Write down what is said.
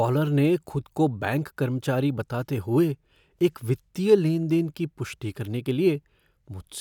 collar ने खुद को बैंक कर्मचारी बताते हुए एक वित्तीय लेने देन की पुष्टि करने के लिए मुझसे